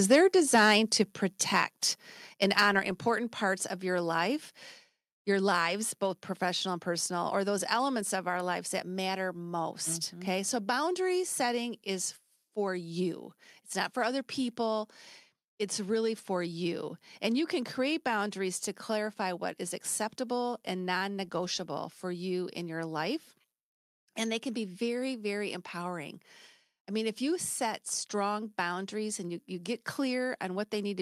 they're designed to protect and honor important parts of your life, your lives, both professional and personal, or those elements of our lives that matter most. Mm-hmm. Okay. So boundary setting is for you, it's not for other people. It's really for you. And you can create boundaries to clarify what is acceptable and non negotiable for you in your life and they can be very, very empowering. I mean, if you set strong boundaries and you, you get clear on what they need to